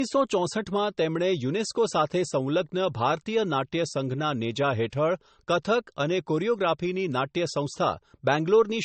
ચોસઠમાં તેમણે યુનેસ્કો સાથે સંલગ્ન ભારતીય નાટ્ય સંઘના નેજા હેઠળ કથક અને કોરિયોગ્રાફીની નાટ્ય સંસ્થા, બેંગલોરની